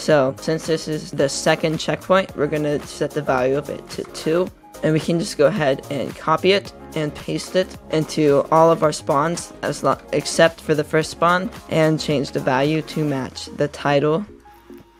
So since this is the second checkpoint, we're going to set the value of it to 2. And we can just go ahead and copy it and paste it into all of our spawns as except for the first spawn and change the value to match the title